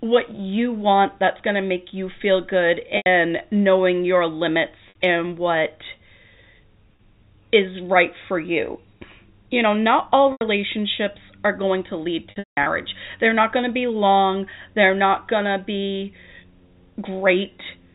what you want that's going to make you feel good and knowing your limits and what is right for you. You know, not all relationships are going to lead to marriage. They're not going to be long, they're not going to be great.